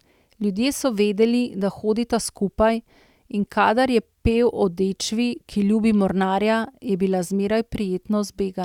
Ljudje so vedeli, da hodita skupaj, in kadar je pel o dečvi, ki ljubi mornarja, je bila zmeraj prijetno zbegana.